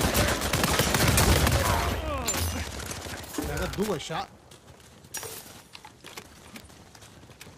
I got do a shot.